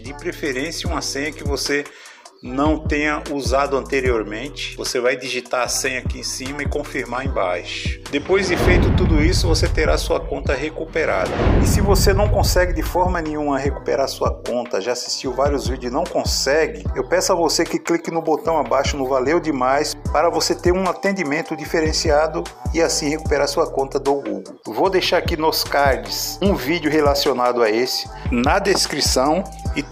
de preferência uma senha que você não tenha usado anteriormente, você vai digitar a senha aqui em cima e confirmar embaixo. Depois de feito tudo isso, você terá sua conta recuperada. E se você não consegue de forma nenhuma recuperar sua conta, já assistiu vários vídeos e não consegue, eu peço a você que clique no botão abaixo no Valeu Demais para você ter um atendimento diferenciado e assim recuperar sua conta do Google. Vou deixar aqui nos cards um vídeo relacionado a esse na descrição e